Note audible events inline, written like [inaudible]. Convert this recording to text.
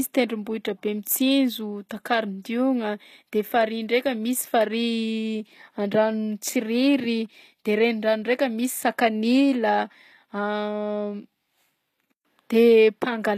tendrombohitra be Mitsinjo, Takardiogna; de farihy ndraika: misy farihy Andranotsiriry; renindrano ndraika misy Sakamila [hesitation] de Pangalana.